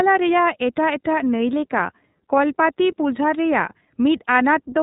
ᱨᱮᱭᱟᱜ ᱮᱴᱟᱜ ᱮᱴᱟᱜ ᱱᱟᱹᱭ ᱞᱮᱠᱟ ᱠᱚᱞᱯᱟᱛᱷᱤᱯᱩᱡᱷᱟᱨ ᱨᱮᱭᱟᱜ ᱢᱤᱫ ᱟᱱᱟᱴ ᱫᱚ